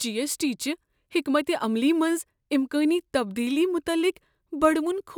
جی S T چہ حؔكمت عملی منٛز امكٲنی تبدیلی متعلق بڈوُن